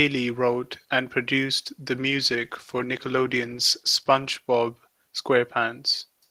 Paley wrote and produced the music for Nickelodeon's SpongeBob SquarePants.